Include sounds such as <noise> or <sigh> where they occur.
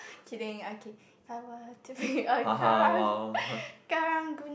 <breath> kidding okay I want to be a karang <laughs> karang-guni